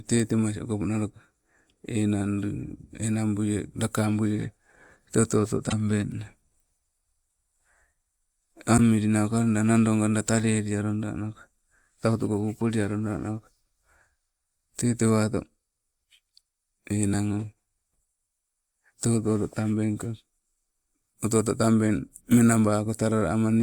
te temas okopo natoka, enandu enangbuiee lakabuie, te oto- oto tabeng eh, ami nauka loida nado loida tale li aloda nauka. Tautoko polia aloda nauka, te tewato enang o, oto- oto ule tabeng ko. Oto oto tabengg menabako talala ama nii